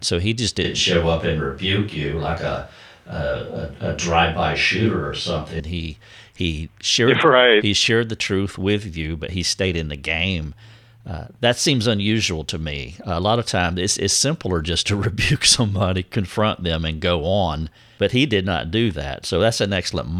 so he just didn't show up and rebuke you like a a, a, a drive-by shooter or something. He he shared right. he shared the truth with you, but he stayed in the game. Uh, that seems unusual to me. A lot of times it's, it's simpler just to rebuke somebody, confront them, and go on. But he did not do that. So that's an excellent